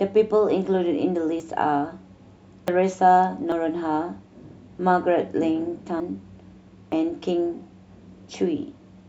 the people included in the list are Theresa Noronha Margaret Leng Tan and Kin Chui